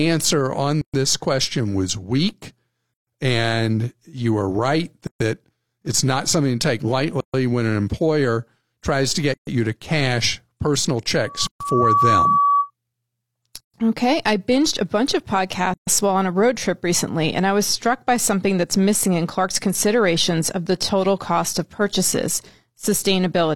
answer on this question was weak, and you are right that it's not something to take lightly when an employer tries to get you to cash personal checks for them. Okay, I binged a bunch of podcasts while on a road trip recently, and I was struck by something that's missing in Clark's considerations of the total cost of purchases sustainability.